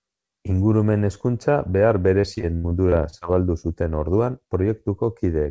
Ingurumen hezkuntza behar berezien mundura zabaldu zuten orduan proiektuko kideek.